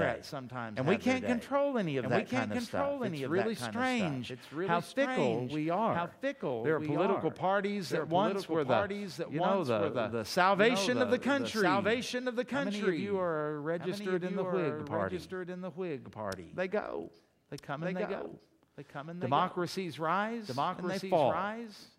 sometimes have their day. And we can't control any of that kind of stuff. It's really strange how fickle we are. There are political parties that once were the, you know, the, the salvation of the country. How many of you are registered in the Whig party? They go. They come and they go. Democracies rise